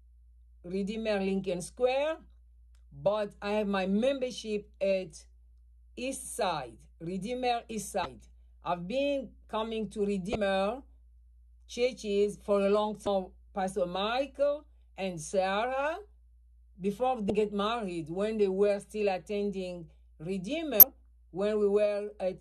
Redeemer Lincoln Square, but I have my membership at East Side, Redeemer East Side. I've been coming to Redeemer churches for a long know Pastor Michael and Sarah before they get married, when they were still attending Redeemer, when we were at